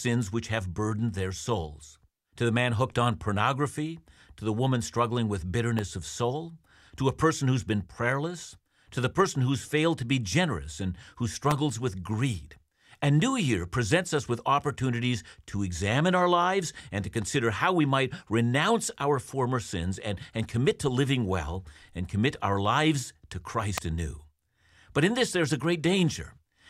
sins which have burdened their souls. To the man hooked on pornography, to the woman struggling with bitterness of soul, to a person who's been prayerless, to the person who's failed to be generous and who struggles with greed. And new year presents us with opportunities to examine our lives and to consider how we might renounce our former sins and, and commit to living well and commit our lives to Christ anew. But in this, there's a great danger.